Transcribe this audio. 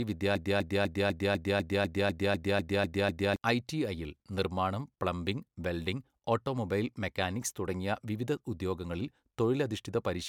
വിദ്യാലയമായ ഐടിഐയിൽ നിർമ്മാണം, plumbing, welding, automobile mechanics തുടങ്ങിയ വിവിധ ഉദ്യോഗങ്ങളിൽ തൊഴിലധിഷ്ഠിത